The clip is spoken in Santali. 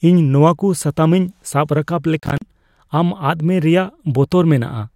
ᱤᱧ ᱱᱚᱣᱟᱠᱩ ᱥᱟᱛᱟᱢᱤᱧ ᱥᱟᱵ ᱨᱟᱠᱟᱵ ᱞᱮᱠᱷᱟᱱ ᱟᱢ ᱟᱫ ᱢᱮ ᱨᱮᱭᱟᱜ ᱵᱚᱛᱚᱨ ᱢᱮᱱᱟᱜᱼᱟ ᱾